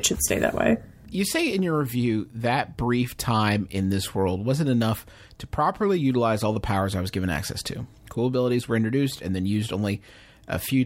it should stay that way. You say in your review that brief time in this world wasn't enough to properly utilize all the powers I was given access to. Cool abilities were introduced and then used only a few